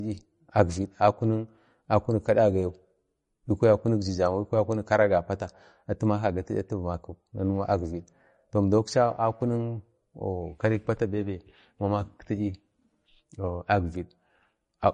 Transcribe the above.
akunik kadagayau bi kwaya akunik jijamau bikwa akunik kariga pata atu makaga ti'yi akvid əmda man akchi be karik pata makaga ti'yi akvid